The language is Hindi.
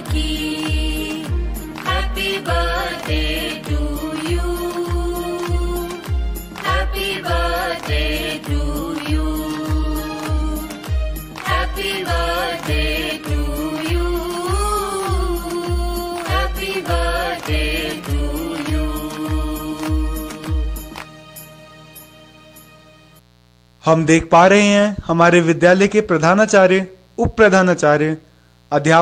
की happy birthday to you happy birthday to you happy birthday to you happy birthday हम देख पा रहे हैं हमारे विद्यालय के प्रधानाचार्य उप प्रधानाचार्य अध्यापक